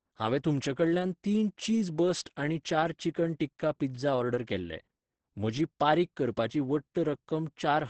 हांवें तुमच्या कडल्यान तीन चीज बर्स्ट आनी चार चिकन टिक्का पिझ्झा ऑर्डर केल्ले. म्हजी पारीक करपाची वट्ट रक्कम चार